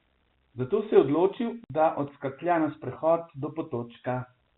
Zato se je odločil, da odskaklja na sprehod do potočka.